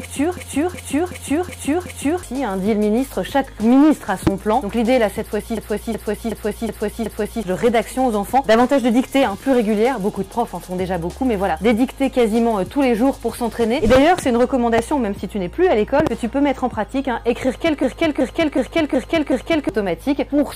lecture aussi, hein, dit le ministre. Chaque ministre a son plan. Donc l'idée là cette fois-ci de rédaction aux enfants, davantage de dictées un hein, plus régulières. Beaucoup de profs en font déjà beaucoup, mais voilà, des dictées quasiment euh, tous les jours pour s'entraîner. Et d'ailleurs, c'est une recommandation, même si tu n'es plus à l'école, que tu peux mettre en pratique, hein. écrire quelques automatique, pour